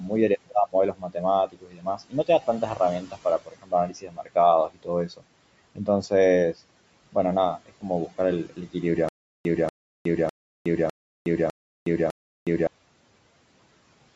muy orientada a modelos matemáticos y demás, y no te da tantas herramientas para, por ejemplo, análisis de mercados y todo eso. Entonces, bueno, nada, es como buscar el el equilibrio,